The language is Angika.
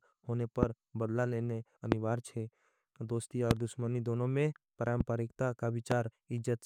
होने पर बदला नेने अनिवार छे दोस्ती और। दुस्मनी दोनों में पर्यांपारिक्ता का विचार इजत